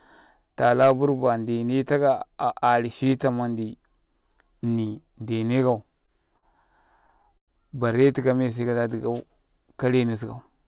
talaburba nɗenetaka a aresheta manɗi nni nɗene kau bare tika me se kaɗa dikau kare nusikau